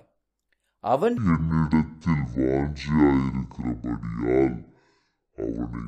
அவன் என்னிடத்தில் வாஞ்சியாயிருக்கிறபடியால் அவனை